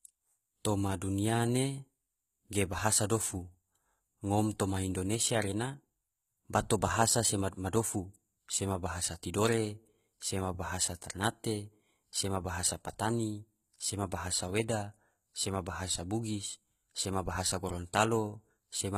Toma dunya ne ge bahasa dofu, ngom toma indonesia rena bato bahasa sema dofu, sema bahasa tidore, sema bahasa ternate, sema bahasa patani, sema bahasa weda, sema bahasa bugis, sema bahasa gorontalo, sema